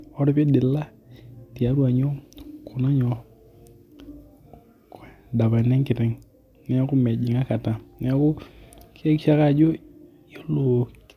oo irpidila tiatua nyoo dapank enkiteng' neeku keisha ake ajo iyiolo